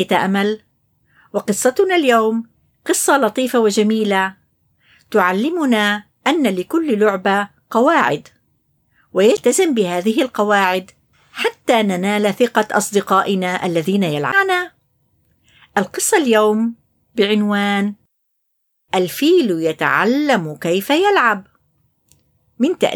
تيتا امل وقصتنا اليوم قصه لطيفه وجميله تعلمنا ان لكل لعبه قواعد ويجب نلتزم بهذه القواعد حتى ننال ثقه اصدقائنا الذين يلعبون معنا القصه اليوم بعنوان الفيل يتعلم كيف يلعب من